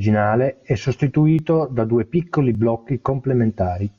originale è sostituito due piccoli blocchi complementari.